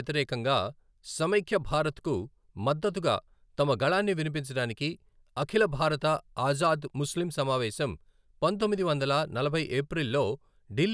వ్యతిరేకంగా, సమైఖ్య భారత్కు మద్దతుగా తమ గళాన్ని వినిపించడానికి అఖిల భారత ఆజాద్ ముస్లిం సమావేశం పంతొమ్మిది వందల నలభై ఏప్రిల్లో